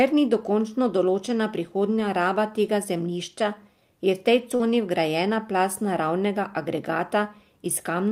ni dokončno določena prihodnja raba tega zemljišča, je v tej coni vgrajena plast naravnega agregata iz